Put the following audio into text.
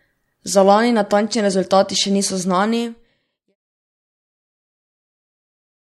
Za lani natančni rezultati še niso znani, je pa Pele dejal, da so dobri.